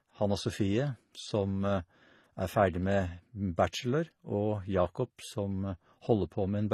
Hanna Sofie, som er ferdig med bachelor, og Jacob, som holder på med en